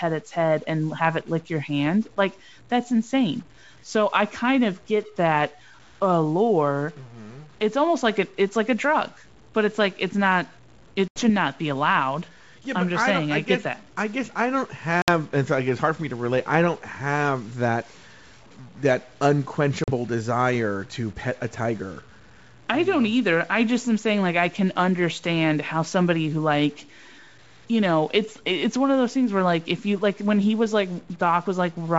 pet its head and have it lick your hand. Like that's insane. So I kind of get that allure. Uh, mm-hmm. It's almost like a, it's like a drug, but it's like it's not it not be allowed. Yeah, I'm just I saying I, I guess, get that. I guess I don't have and so like it's hard for me to relate. I don't have that that unquenchable desire to pet a tiger I don't either. I just am saying like I can understand how somebody who like you know, it's it's one of those things where like if you like when he was like Doc was like